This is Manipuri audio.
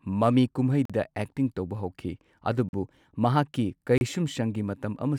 ꯃꯃꯤꯀꯨꯝꯍꯩꯗ ꯑꯦꯛꯇꯤꯡ ꯇꯧꯕ ꯍꯧꯈꯤ, ꯑꯗꯨꯕꯨ ꯃꯍꯥꯛꯀꯤ ꯀꯩꯁꯨꯝꯁꯪꯒꯤ ꯃꯇꯝ